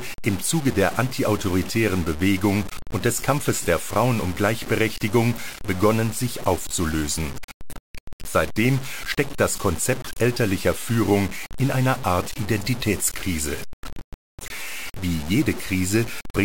im Zuge der antiautoritären Bewegung und des Kampfes der Frauen um Gleichberechtigung begonnen, sich aufzulösen Seitdem steckt das Konzept elterlicher Führung in einer Art Identitätskrise. Wie jede Krise